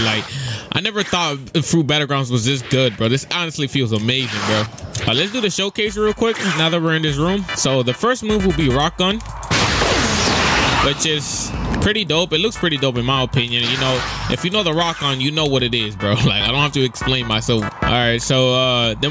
Like, I never thought Fruit Battlegrounds was this good, bro. This honestly feels amazing, bro. Uh, let's do the showcase real quick now that we're in this room. So the first move will be Rock Gun, which is pretty dope. It looks pretty dope in my opinion. You know, if you know the Rock Gun, you know what it is, bro. Like, I don't have to explain myself. All right, so uh, then